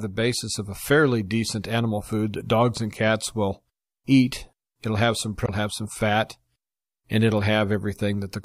the basis of a fairly decent animal food that dogs and cats will eat. It'll have some have some fat, and it'll have everything that the